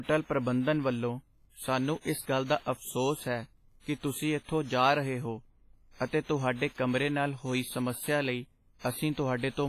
hotel ਪ੍ਰਬੰਧਨ ਵੱਲੋਂ, ਸਾਨੂੰ ਇਸ ਗੱਲ ਦਾ ਅਫ਼ਸੋਸ ਹੈ ਕਿ ਤੁਸੀਂ ਇੱਥੋਂ ਜਾ ਰਹੇ ਹੋ ਅਤੇ ਤੁਹਾਡੇ ਕਮਰੇ ਨਾਲ ਹੋਈ ਸਮੱਸਿਆ ਲਈ ਅਸੀਂ ਤੁਹਾਡੇ ਤੋਂ